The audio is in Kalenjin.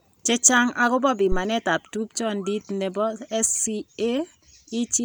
Chechang' akobo pimanetab tupchondit nebo SCA, ichil